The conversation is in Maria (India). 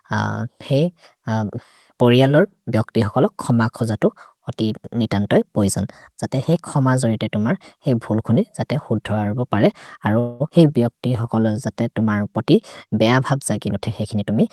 हेइ परिअलोर् बिअक्ति होकलो खम खोज तु ओति नितन्तो हेइ पोइसोन्। जते हेइ खम जोएते तुमर् हेइ भोल् खुनि जते होधो अर्बो परे। अरो हेइ बिअक्ति होकलो जते तुमरो पति बेअ भब् जगिनो ते हेकिनि तुमि